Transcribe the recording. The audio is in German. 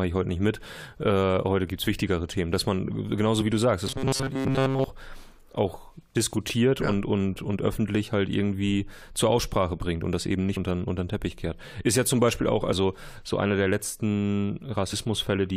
ich heute nicht mit. Äh, heute gibt es wichtigere Themen. Dass man, genauso wie du sagst, dass man das halt eben dann auch auch diskutiert ja. und, und, und öffentlich halt irgendwie zur Aussprache bringt und das eben nicht unter, unter den Teppich kehrt. Ist ja zum Beispiel auch, also so einer der letzten Rassismusfälle,